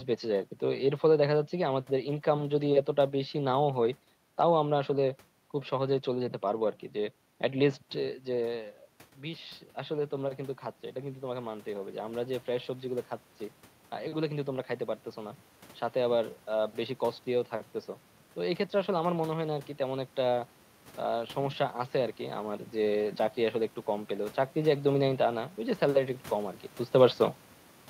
বেঁচে যায় আর কি। তো এর ফলে দেখা যাচ্ছে কি আমাদের ইনকাম যদি এতটা বেশি নাও হয় তাও আমরা আসলে খুব সহজে চলে যেতে পারবো আর কি যে অ্যাটলিস্ট যে বিষ আসলে তোমরা কিন্তু খাচ্ছ এটা কিন্তু তোমাকে মানতেই হবে যে আমরা যে ফ্রেশ সবজিগুলো খাচ্ছি আহ, এগুলো কিন্তু তোমরা খাইতে পারতেছো না সাথে আবার আহ, বেশি কস্টলিও থাকতেছো তো এই ক্ষেত্রে আসলে আমার মনে হয় না আর কি তেমন একটা আহ, সমস্যা আছে আর কি আমার যে চাকরি আসলে একটু কম পেলেও চাকরি যে একদমই নাই তা না ওই যে স্যালারি একটু কম আর কি বুঝতে পারছো